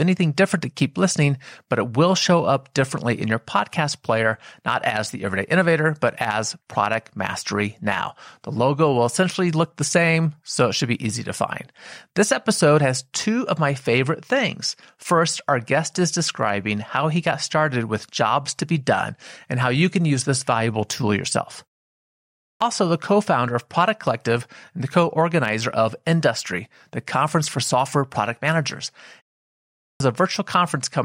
anything different to keep listening, but it will show up differently in your podcast player, not as the Everyday Innovator, but as Product Mastery Now. The logo will essentially look the same, so it should be easy to find. This episode has two of my favorite things. First, our guest is describing how he got started with jobs to be done and how you can use this valuable tool yourself. also the co-founder of Product Collective and the co-organizer of Industry, the Conference for Software Product Managers. has a virtual conference coming